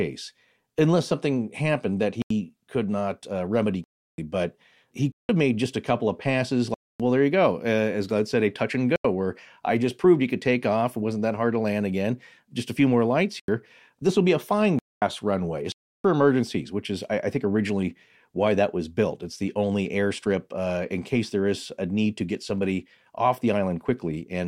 case unless something happened that he could not uh, remedy but he have made just a couple of passes, like, well, there you go. Uh, as Glad said, a touch and go, where I just proved he could take off. It wasn't that hard to land again. Just a few more lights here. This will be a fine grass runway, for emergencies, which is, I, I think, originally why that was built. It's the only airstrip uh, in case there is a need to get somebody off the island quickly and